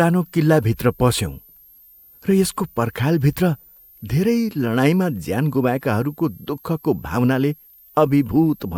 पुरानो किल्लाभित्र पस्यौँ र यसको पर्खालभित्र धेरै लडाईँमा ज्यान गुमाएकाहरूको दुःखको भावनाले अभिभूत